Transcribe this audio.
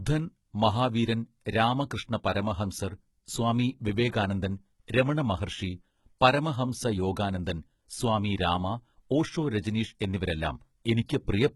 ബുദ്ധൻ മഹാവീരൻ രാമകൃഷ്ണ പരമഹംസർ സ്വാമി വിവേകാനന്ദൻ രമണ മഹർഷി പരമഹംസയോഗാനന്ദൻ സ്വാമി രാമ ഓഷോ രജനീഷ് എന്നിവരെല്ലാം എനിക്കു